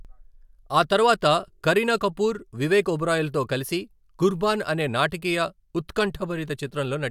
ఆ తర్వాత కరీనా కపూర్, వివేక్ ఒబెరాయ్లతో కలిసి 'కుర్బాన్' అనే నాటకీయ ఉత్కంఠభరిత చిత్రంలో